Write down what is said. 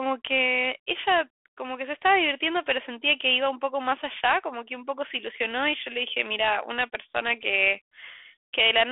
como que ella como que se estaba divirtiendo, pero sentía que iba un poco más allá, como que un poco se ilusionó y yo le dije, mira, una persona que, que de la